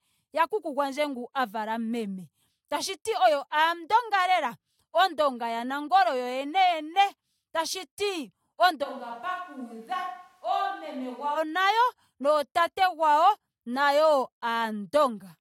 Ya kuku gwandje ngu a vala meme. Tashiti oyo aandonga lela. Ondonga ya nangolo yoyene yene. Tashiti ondonga pakuudha. oomeme gwayo nayo nootata gwayo nayo aandonga